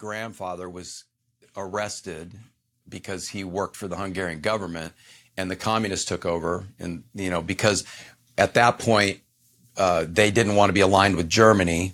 grandfather was arrested because he worked for the Hungarian government and the communists took over and you know because at that point uh, they didn't want to be aligned with Germany,